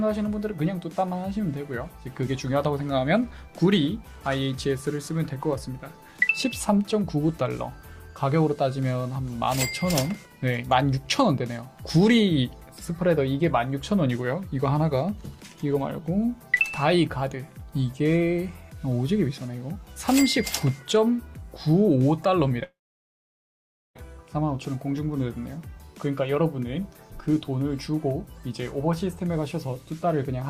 생각하시는 분들은 그냥 뚜따만 하시면 되고요. 그게 중요하다고 생각하면 구리 IHS를 쓰면 될 것 같습니다. 13.99달러 가격으로 따지면 한 15,000원 네, 16,000원 되네요. 구리 스프레더 이게 16,000원이고요. 이거 하나가 이거 말고 다이 가드 이게 오지게 비싸네 이거 39.95달러입니다. 45,000원 공중분해 됐네요. 그러니까 여러분은 그 돈을 주고 이제 오버 시스템에 가셔서 두 달을 그냥